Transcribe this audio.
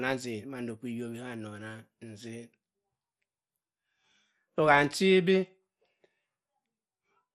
nzen mando kwa iyobba iham nnona nzen so kam moh iwi bi